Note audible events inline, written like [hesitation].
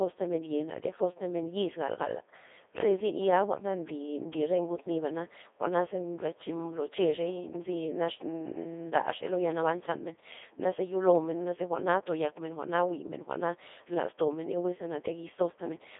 tyaktozta men yen na tyaktoztamen yiz gal gala, re zyn ya jwa'n ta nly nly re ngud nibana jwa'na mbla- mbloche rxey nzi [hesitation] ndaxey lo yalnaban chanmen naze yolemena naze jwa'na toyakmen jwa'na jwi'men jwa'na laztomey ye wiz na tyak yiz toztamen